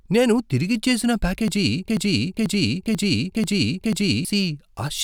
నేను తిరిగిచ్చేసిన ప్యాకేజీ తెలిసి,